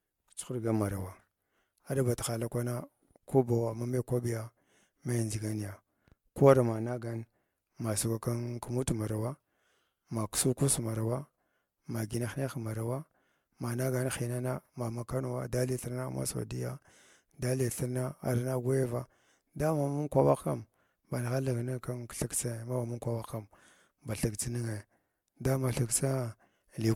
kehuhurgana marawh aɗba tihala kwana ko bawa ma mai kwabliya nai ndʒiganiya ko war managan ma sugar kin kmota marawa maksu kus murara ma gina hineh marawa managan hinana ma ma kanowa dalithirna ma saudiyya, dalathirna arna gwayava dama na mung kwaɓagh kam banighal ning nin kthiksa ua ba mung kwaɓagh kam ba thksa ningai dama thiksaa li